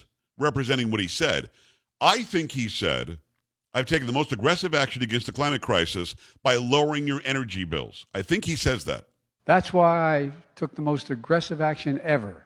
misrepresenting what he said. I think he said, I've taken the most aggressive action against the climate crisis by lowering your energy bills. I think he says that. That's why I took the most aggressive action ever